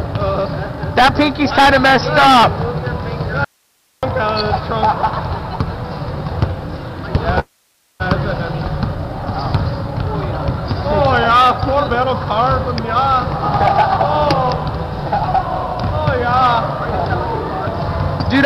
That pinky's kind of messed up. I junk out of this trunk. Oh, yeah, four metal car from Oh, yeah. Dude,